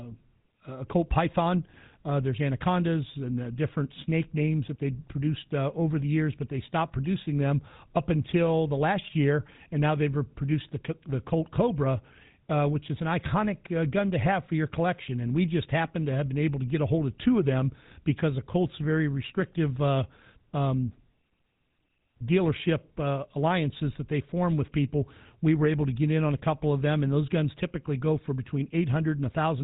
a Colt Python. Uh, there's anacondas and uh, different snake names that they produced uh, over the years, but they stopped producing them up until the last year, and now they've produced the the Colt Cobra uh, which is an iconic uh, gun to have for your collection. And we just happened to have been able to get a hold of two of them because of Colt's very restrictive uh, um, dealership uh, alliances that they form with people. We were able to get in on a couple of them, and those guns typically go for between $800 and